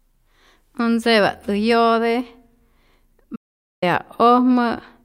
Äj ntzepa't yo'te batea'ojmä,